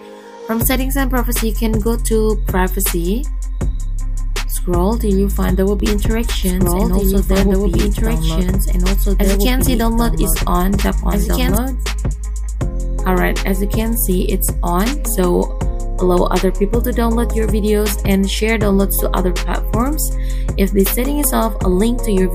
From settings and privacy, you can go to privacy, scroll till you find there will be interactions and also there will be download. As you can see, download is on, tap on download. Alright, as you can see, it's on, so allow other people to download your videos and share downloads to other platforms. If this setting is off, a link to your